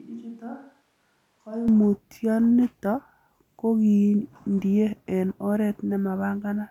ichuton, koimutioniton kokindie en oret nemapanganat.